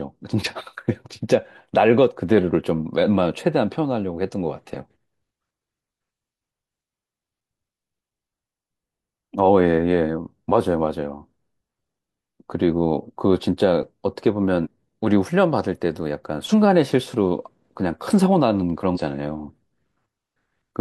진짜 그냥 진짜 날 것 그대로를 좀 웬만하면 최대한 표현하려고 했던 것 같아요. 어, 예, 예. 맞아요, 맞아요. 그리고 그 진짜 어떻게 보면 우리 훈련 받을 때도 약간 순간의 실수로 그냥 큰 사고 나는 그런 있잖아요.